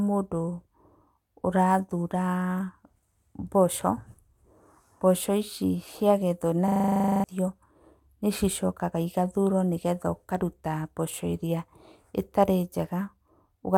mũndũ ũrathura mboco, mboco ici ciagethwo na ciomithio, nĩ cicokaga igathurwo nĩgetha ũkaruta mboco ĩrĩa ĩtarĩ njega,